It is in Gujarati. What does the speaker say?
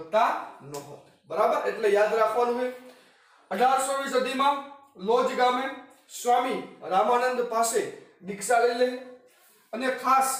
ઓળખતા ન હોત બરાબર એટલે યાદ રાખવાનું હોય અઢારસો અઢારસોમી સદીમાં લોજ ગામે સ્વામી રામાનંદ પાસે દીક્ષા લઈ લે અને ખાસ